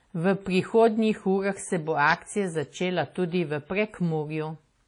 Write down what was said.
V prihodnjih urah se bo akcija začela tudi v Prekmurju!